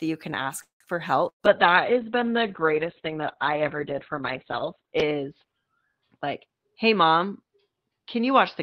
that you can ask for help. But that has been the greatest thing that I ever did for myself is like, hey, mom, can you watch the